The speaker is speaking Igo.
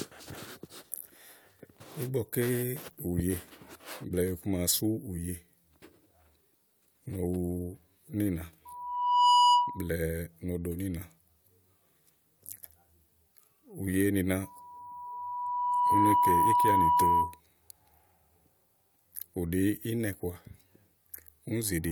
ígbɔké ùye blɛ̀ɛ iku maké sú úye nìo wu níìna blɛ̀ɛ no ɖo níìna ùye nìna, u ne kè íkeanì tòo. ù ɖi ínɛ̀ kɔà, úni zì ɖi